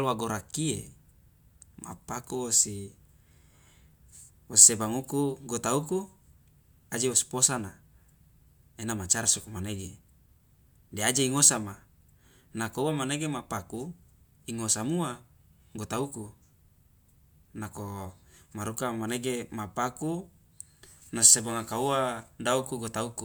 wa gora kie ma paku wosi wosebanguku gota uku aje wosposana de aje ingosama nako uwa manege ma paku ingosamuwa gota uku nako maruka manege ma paku nosi sebanga kauwa dauku gota uku